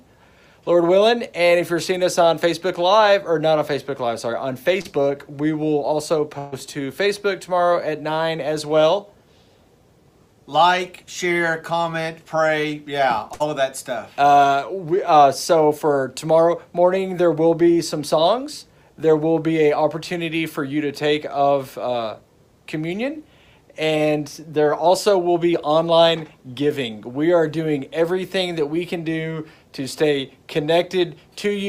Lord willing. And if you're seeing this on Facebook Live, or not on Facebook Live, sorry, on Facebook, we will also post to Facebook tomorrow at 9 as well like, share, comment, pray, yeah, all of that stuff. Uh, we, uh, so for tomorrow morning, there will be some songs. There will be an opportunity for you to take of uh, communion, and there also will be online giving. We are doing everything that we can do to stay connected to